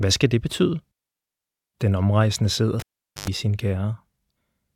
Hvad skal det betyde? Den omrejsende sidder i sin kære.